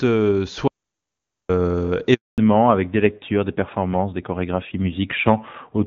euh, soirée euh, événement avec des lectures, des performances, des chorégraphies, musique, chant